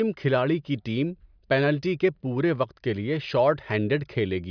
کھلاڑی کی team penalty کے پورے وقت کے لئے شارٹ ہینڈڈ کھیلے